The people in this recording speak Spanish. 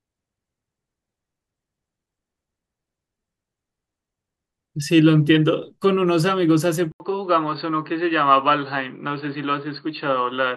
Sí, lo entiendo. Con unos amigos hace poco jugamos uno que se llama Valheim. No sé si lo has escuchado hablar.